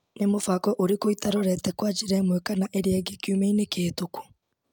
Nĩ mũbango ũrĩkũ itarorete kwa njĩra ĩmwe kana ĩngĩ kiumia-inĩ kĩhetũku?